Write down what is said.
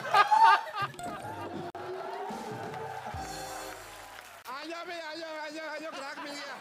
आजा भाई आजा आजा आजा ग्राहक मिल